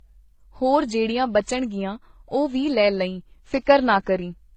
ਹੋਰ ਜਿਹੜੀਆਂ ਬਚਣਗੀਆਂ ਉਹ ਵੀ ਲੈ ਲਈਂ ਫ਼ਿਕਰ ਨਾ ਕਰੀਂ.